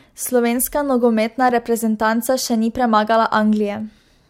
Slovenska nogometna reprezentanca še ni premagala Anglije.